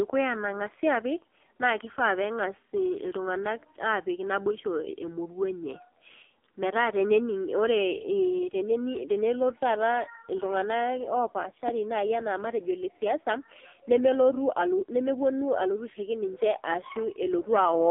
dukuya nang'asi aapik naake ifaa peeng'as iltung'anak aapik naboisho emurua enye metaa tenening' ore ee teneni tenelotu taata iltung'anak opaashari nai enaa matejo ile siasa, nemelotu alo nemeponu alotu airiki ninje ashu elotu awor